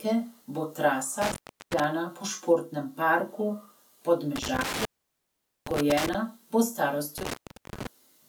bo trasa speljana po športnem parku Podmežakla, bo starosti